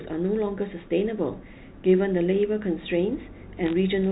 are no longer sustainable given the labour constraints and regional